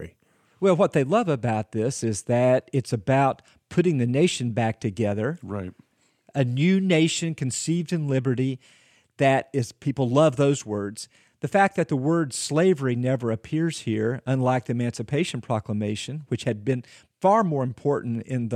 Well, what they love about this is that it's about putting the nation back together. Right. A new nation conceived in liberty that is people love those words the fact that the word slavery never appears here, unlike the Emancipation Proclamation, which had been far more important in the